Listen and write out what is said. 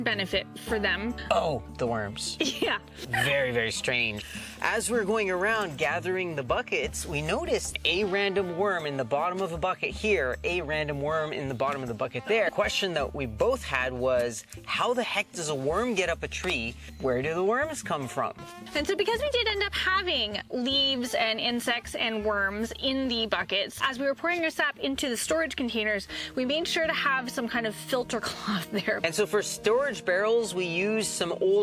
benefit for them. Oh, the worms. Yeah. Very, very strange. As we're going around gathering the buckets, we noticed a random worm in the bottom of a bucket here, a random worm in the bottom of the bucket there. question that we both had was, how the heck does a worm get up a tree? Where do the worms come from? And so because we did end up having leaves and insects and worms in the buckets, as we were pouring our sap into the storage containers, we made sure to have some kind of filter cloth there and so for storage barrels, we used some old